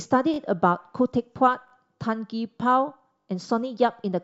studied about Khoo Teck Puat Tan Gee Paw and Sonny Yap in the